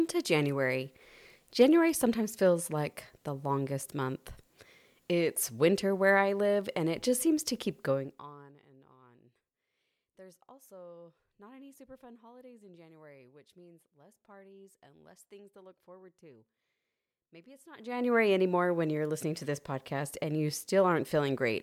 to January. January sometimes feels like the longest month. It's winter where I live, and it just seems to keep going on and on. There's also not any super fun holidays in January, which means less parties and less things to look forward to. Maybe it's not January anymore when you're listening to this podcast and you still aren't feeling great